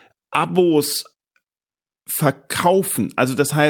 Abos verkaufen. Also das